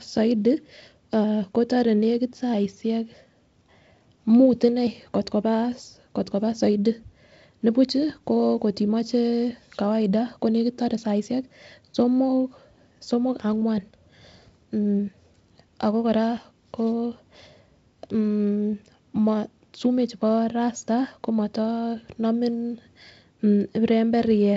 soidi kotore nekitt saishek mut inee kot koba soidi nibuchi kotindoi kawaida ko nekit tore saishek somok angwan mmh. Ako Koraa ko mmh sumek chebo [ca]ruster komotoo nomin ipemberiet